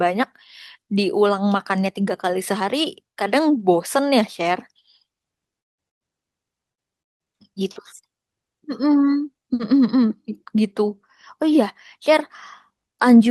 banyak diulang makannya tiga kali sehari kadang bosen ya share gitu. Mm-mm. Mm-mm-mm. Gitu. Oh iya, share